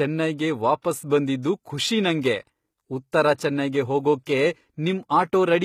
ಚೆನ್ನೈಗೆ ವಾಪಸ್ ಬಂದಿದ್ದು ಖುಷೀ ನಂಗೆ. ಉತ್ತರ ಚೆನ್ನೈಗೆ ಹೋಗೋಕ್ಕೆ ನಿಮ್ ಆಟೋ ರೆಡಿ